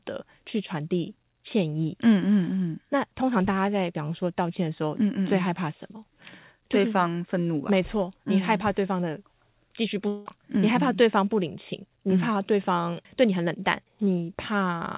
的去传递歉意，嗯嗯嗯。那通常大家在比方说道歉的时候，嗯嗯，最害怕什么？对方愤怒吧？没错，你害怕对方的。继续不你害怕对方不领情，你怕对方对你很冷淡，你怕